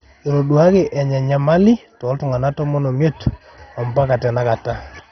etoduaki enya nyamali tootung'anak tomon omiet ompaka tenakata.